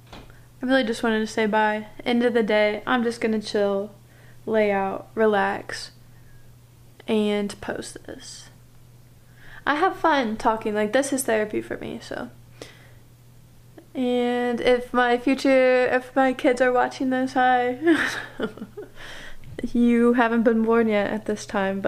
really just wanted to say bye. End of the day, I'm just gonna chill, lay out, relax, and post this. I have fun talking. Like, this is therapy for me, so. And if my future, if my kids are watching this, hi. you haven't been born yet at this time,